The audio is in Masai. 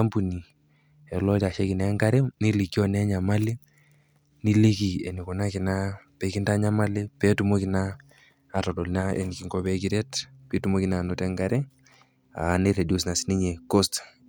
enkampuni lelo loitasheki naa enkare nilikio na enyamali niliki eneikunaki naa pekinyali petumoki atodol naa enikingo naa pee kiret, nitum naa enkare, neiredius naa sininye cost